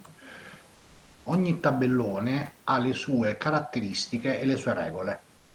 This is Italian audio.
Ogni tabellone ha le sue caratteristiche e le sue regole.